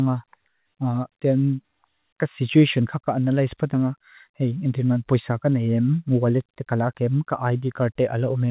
ten ka situasiyon kaka analyspada nga. Hei, entriman poisaakan haiem, ngualet te kalaakem, ka ID karte alaomem